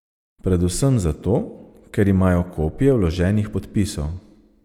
Predvsem zato, ker imajo kopije vloženih podpisov.